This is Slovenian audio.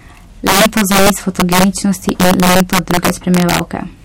Lento za miss fotogeničnosti in lento druge spremljevalke.